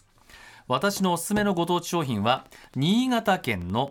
私のおすすめのご当地商品は新潟県の